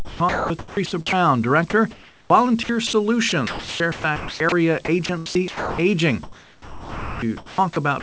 to talk with Theresa Brown, Director, Volunteer Solutions, Fairfax Area Agency on Aging. And we're glad to talk about